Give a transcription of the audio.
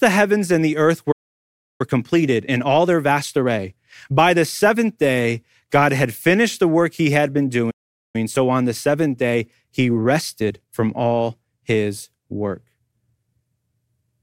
the heavens and the earth were completed in all their vast array. By the seventh day, God had finished the work he had been doing. So on the seventh day, he rested from all his work.